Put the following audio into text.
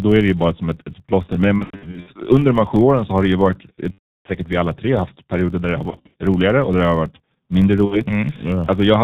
då är det ju bara som ett, ett plåster. Men jag menar, under de här sju åren så har det ju varit, jag säkert vi alla tre har haft perioder där det har varit roligare och där det har varit mindre roligt. Mm. Yeah. Alltså jag